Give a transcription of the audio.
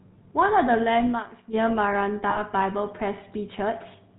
what are the landmarks near Maranatha Bible Presby Church